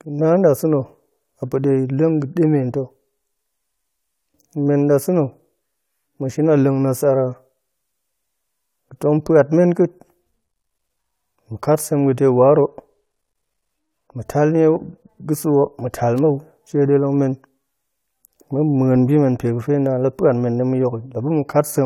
guna nnasa̱na̱, a pa̱ ɗe leng ga̱ ɗemen to, nmen nɗasa̱na̱ ma̱shin a leng nasara, ga̱tong pa̱at men ka̱a̱t ma̱ kat sem ga̱de waar o, ma̱ tal nie ga̱sa̱ o, ma̱ tal mou, shie ɗeleng men, ma̱n ma̱en bi men pega̱pe naan la pa̱an men ɗe ma̱ yok i, laba̱ ma̱kat sem